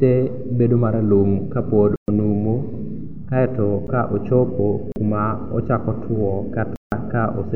bedo maralum kapod onumu kaeto ka ochopo kuma ochako two kata